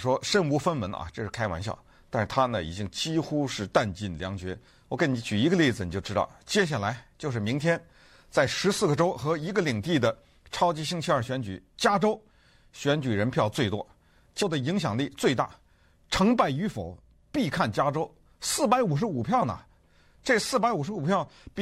说身无分文啊，这是开玩笑。但是他呢，已经几乎是弹尽粮绝。我给你举一个例子，你就知道。接下来就是明天，在十四个州和一个领地的超级星期二选举，加州选举人票最多，加州的影响力最大，成败与否必看加州四百五十五票呢。这四百五十五票比